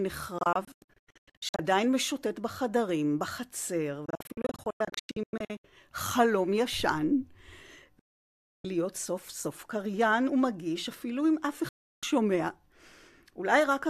שנחרב, שעדיין משוטט בחדרים, בחצר, ואפילו יכול להגשים אה, חלום ישן, ולהיות סוף סוף קריין ומגיש, אפילו אם אף אחד שומע. אולי רק